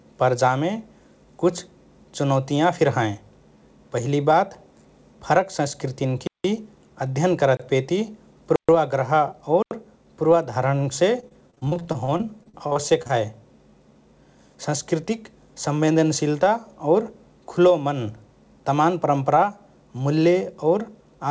पर जामे कुछ चुनौतीयाँ फिर हएँ । पहिलि बात फरक संस्कृतिन्कि अध्ययन करत पेति पूर्वाग्रह और पूर्वधारणान्से मुक्त होन आवश्यक हए । सांस्कृतिक संवेदनशीलता और खुलो मन तमान् परम्परा, मूल्य और